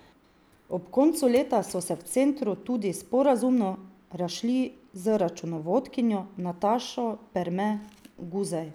Ob koncu leta so se v centru tudi sporazumno razšli z računovodkinjo Natašo Perme Guzej.